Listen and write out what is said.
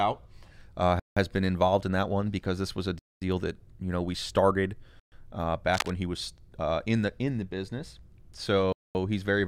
out uh, has been involved in that one because this was a deal that you know we started uh, back when he was uh, in the in the business. So he's very